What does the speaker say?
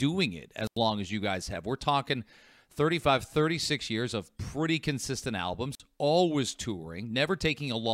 doing it as long as you guys have? We're talking 35, 36 years of pretty consistent albums, always touring, never taking a long